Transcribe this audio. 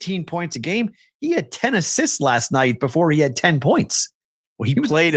18 points a game. He had 10 assists last night before he had 10 points. Well, he, he was, played